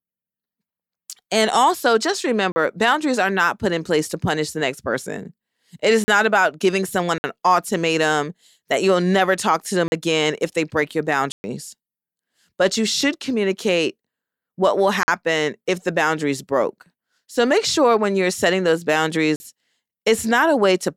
And also, just remember boundaries are not put in place to punish the next person. It is not about giving someone an ultimatum that you'll never talk to them again if they break your boundaries. But you should communicate what will happen if the boundaries broke. So make sure when you're setting those boundaries, it's not a way to